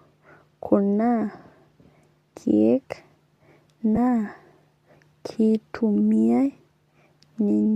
kuna keek naa kitumiai ninye